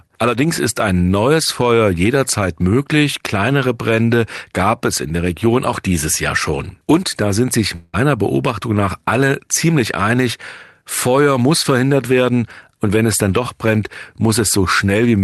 Allerdings ist ein neues Feuer jederzeit möglich. Kleinere Brände gab es in der Region auch dieses Jahr schon. Und da sind sich meiner Beobachtung nach alle ziemlich einig, Feuer muss verhindert werden, und wenn es dann doch brennt, muss es so schnell wie